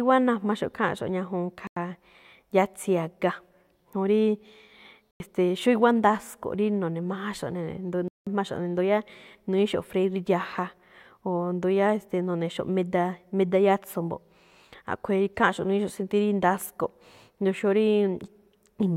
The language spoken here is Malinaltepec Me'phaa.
wáá najmaxo̱ꞌ kháanꞌxo̱ꞌ ñajuun khaa, yatsi̱i a̱ga, juun rí, e̱ste̱e̱, xó i̱wa̱á ndasko̱ꞌ rí no̱ne̱májánxo̱ꞌ ꞌne ne̱ jndo naj, ando yáá nu̱ñi̱íxo̱ꞌ freír yaja, o jndo yáá, no̱ne̱xo̱ꞌ meda, meda yatso̱ꞌ mbo̱ꞌ. A̱ꞌkhue̱n rí ikháanꞌxo̱ꞌ nu̱ñi̱í sentir rí ndasko̱ꞌ, jndo xó rí, i̱mba̱